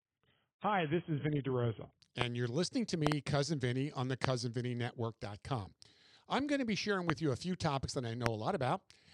Hi, this is Vinny DeRosa, and you're listening to me, Cousin Vinny, on the CousinVinnyNetwork.com. I'm going to be sharing with you a few topics that I know a lot about,